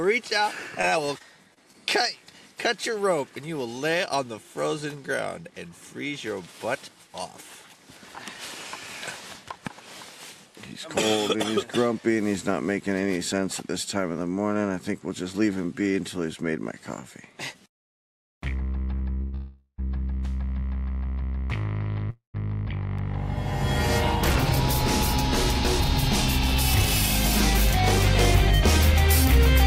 reach out and I will cut cut your rope, and you will lay on the frozen ground and freeze your butt off. He's cold and he's grumpy and he's not making any sense at this time of the morning. I think we'll just leave him be until he's made my coffee.